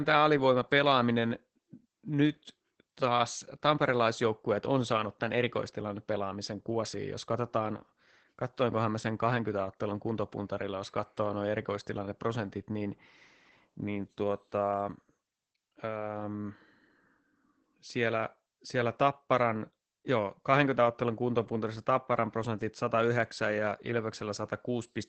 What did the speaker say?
tämä pelaaminen Nyt taas tamperelaisjoukkueet on saanut tämän erikoistilanne pelaamisen kuosiin. Jos katsotaan, katsoinkohan mä sen 20 ottelun kuntopuntarilla, jos katsoo nuo erikoistilanne prosentit, niin, niin tuota, äm, siellä, siellä Tapparan joo, 20 ottelun kuntopuntarissa Tapparan prosentit 109 ja Ilveksellä